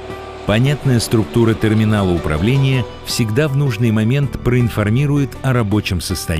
Понятная структура терминала управления всегда в нужный момент проинформирует о рабочем